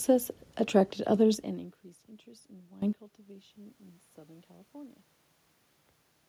success attracted others and increased interest in wine cultivation in Southern California.